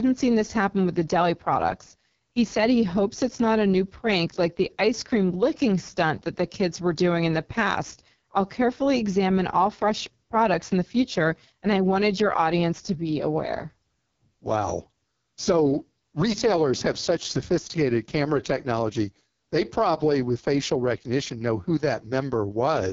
seen this happen with the deli products. He said he hopes it's not a new prank like the ice cream licking stunt that the kids were doing in the past. I'll carefully examine all fresh products in the future, and I wanted your audience to be aware. Wow. So retailers have such sophisticated camera technology, they probably, with facial recognition, know who that member was